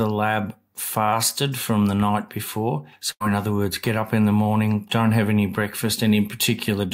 the lab fasted from the night before. So, in other words, get up in the morning, don't have any breakfast, and in particular,